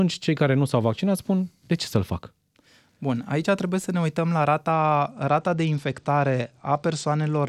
atunci cei care nu s-au vaccinat spun, de ce să-l fac? Bun, aici trebuie să ne uităm la rata, rata de infectare a persoanelor